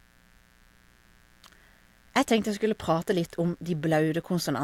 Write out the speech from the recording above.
Jeg tenkte jeg skulle prate litt om de blaute